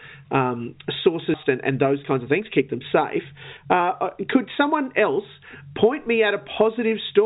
um, sources trust and, and those kinds of things. Keep them safe. Uh, uh could someone else point me at a positive